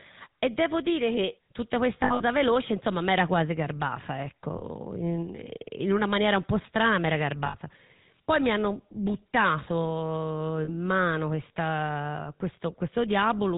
e devo dire che tutta questa cosa veloce insomma mi era quasi garbata, ecco, in, in una maniera un po' strana mi era garbata. Poi mi hanno buttato in mano questa, questo, questo Diabolus